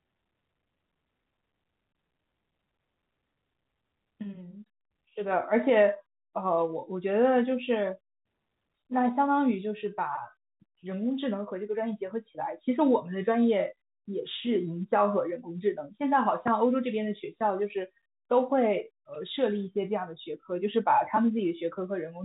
嗯，是的，而且呃，我我觉得就是，那相当于就是把人工智能和这个专业结合起来。其实我们的专业也是营销和人工智能。现在好像欧洲这边的学校就是都会呃设立一些这样的学科，就是把他们自己的学科和人工